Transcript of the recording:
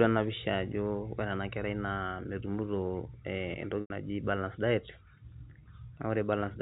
enapisha ajo ore enakerai na metumito e entoki naji balance diet na ore balance